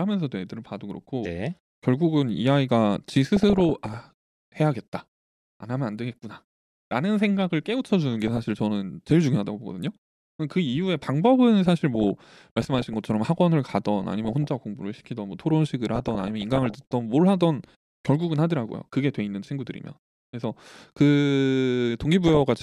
하면서도 애들을 봐도 그렇고 네. 결국은 이 아이가 지 스스로 아 해야겠다 안 하면 안 되겠구나 라는 생각을 깨우쳐 주는 게 사실 저는 제일 중요하다고 보거든요. 그 이후에 방법은 사실 뭐 말씀하신 것처럼 학원을 가던 아니면 혼자 공부를 시키던 뭐 토론식을 하던 아니면 인강을 듣던 뭘 하던 결국은 하더라고요. 그게 돼 있는 친구들이면. 그래서 그 동기부여가